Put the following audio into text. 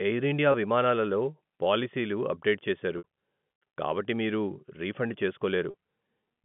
air India విమానాలలో పాలసీలు update చేశారు, కాబట్టి మీరు రీఫండ్ చేస్కోలేరు,